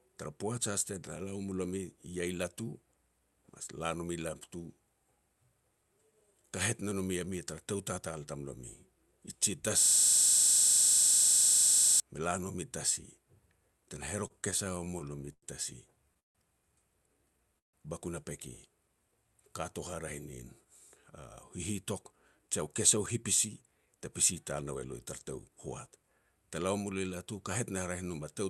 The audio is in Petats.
Tara poaj has te lala ua mulomi iah i latu, mas la nomi latu, kahet ne no mi e mi tara tou tatal tamlomi. Ji tasi, me la no mi tasi, tena herok kesa ua mulomi tasi bakun a peke, kato haraeh nin hihitok jia u kesa u hipisi te pisi tal nou e lo tara tou hoat. Te la ua mu lo i latu, kahet haraeh nin a tou